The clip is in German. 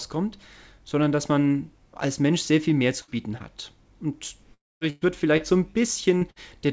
rauskommt, sondern dass man als Mensch sehr viel mehr zu bieten hat. Und dadurch wird vielleicht so ein bisschen der